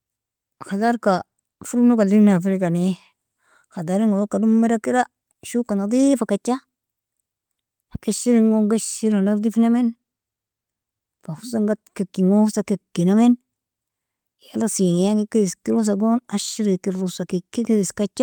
Khadarka furunog adlina firgkani, khadaringa owalka dumeda kira shoka nadifkaja, fa geshrin gon geshira nadifnamen, fa hosan gati kikn gon hosan kikinamen, yala sinya inga ikir iskerosa gon, ashrikir russa kikikir iskacha,